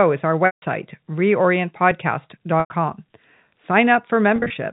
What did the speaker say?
is our website, reorientpodcast.com. Sign up for membership,